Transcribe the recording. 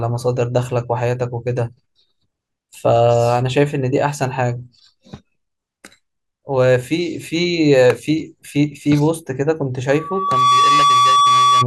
مصادر دخلك وحياتك وكده فانا شايف ان دي احسن حاجة وفي في في في في بوست كده كنت شايفه كان بيقول لك ازاي تنظم